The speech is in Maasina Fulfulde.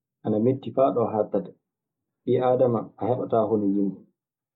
ana metti faa ɗo haaɗata. Ɓii aadamaa heɓataa hono yimɓe.